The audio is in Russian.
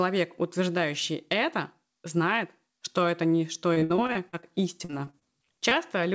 человек, утверждающий это, знает, что это не что иное, как истина? Часто